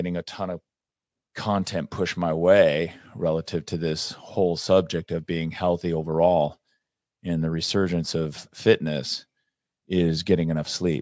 getting a ton of content pushed my way relative to this whole subject of being healthy overall and the resurgence of fitness is getting enough sleep.